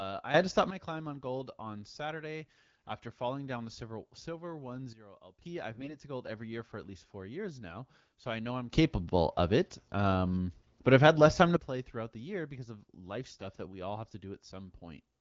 Uh, I had to stop my climb on gold on Saturday after falling down the silver silver one zero LP. I've made it to gold every year for at least four years now, so I know I'm capable of it. Um, but I've had less time to play throughout the year because of life stuff that we all have to do at some point.